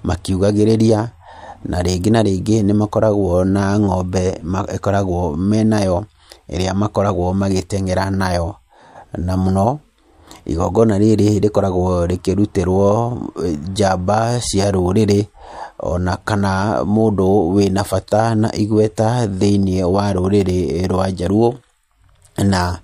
makiugagĩrĩria. Na rĩngĩ na rĩngĩ nĩ makoragwo na ng'ombe makoragwo nayo ĩrĩa makoragwo magĩtengera nayo. Na mũno igongona rĩrĩ rĩkoragwo rĩkĩrutĩrwo njamba cia rũũrĩrĩ ona kana mũndũ wĩna bata na igweta thĩinĩ wa rũrĩrĩ rwa Jaluo. Na